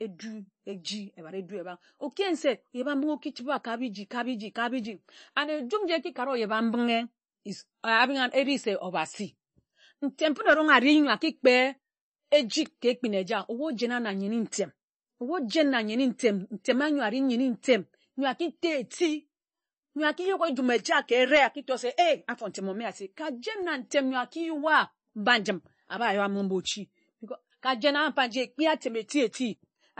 Edu eji ebád édu ebák oki yen se ogyebambinghe oki chiba ka biji ka biji ka biji ka biji and ejum nji eki kara ogyebambinghi is ebiń e abiń-e-se obhasi ntem fene erong ari ńyor aki kpe ejik ka ekpin na eja ebu ojena na nyene-ntem ebu ojen na nyene-ntem ntem ányo ari nyene-ntem ńyor aki tah éti ńyor aki yuk ejum eja ka ereh aki tor se ei áfo ntem ome asik ka jen na ntem ńyor aki yua mba njim aba yoe amińg mba ochi ka jen mfa nji ekpi atem eti-eti